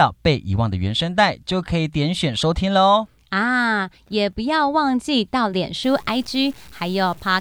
找《被遗忘的原声带》，就可以点选收听喽。啊，也不要忘记到脸书、IG 还有